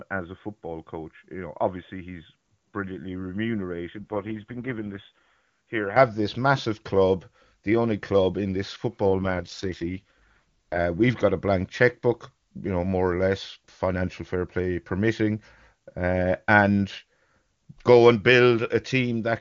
as a football coach. You know, obviously he's brilliantly remunerated, but he's been given this here, have this massive club, the only club in this football mad city. Uh, we've got a blank checkbook, you know, more or less, financial fair play permitting, uh, and go and build a team that